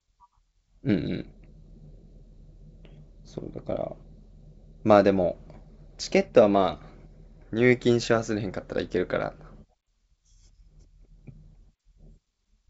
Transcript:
うん。そう、だから、まあでも、チケットはまあ、入金し忘れへんかったらいけるから。